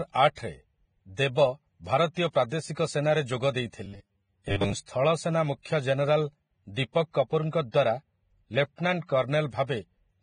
ଆଠରେ ଦେବ ଭାରତୀୟ ପ୍ରାଦେଶିକ ସେନାରେ ଯୋଗ ଦେଇଥିଲେ ଏବଂ ସ୍ଥଳସେନା ମୁଖ୍ୟ ଜେନେରାଲ ଦୀପକ କପୁରଙ୍କ ଦ୍ୱାରା ଲେଫ୍ଟନାଣ୍ଟ କର୍ଣ୍ଣେଲ ଭାବେ